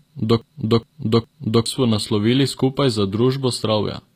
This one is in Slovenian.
ministrstvu naslovili Skupaj za družbo zdravja.